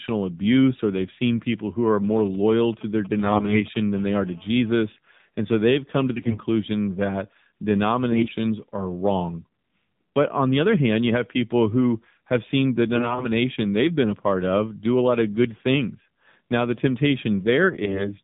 abuse, or they've seen people who are more loyal to their denomination than they are to Jesus. And so they've come to the conclusion that denominations are wrong but on the other hand, you have people who have seen the denomination they've been a part of do a lot of good things. Now, the temptation there is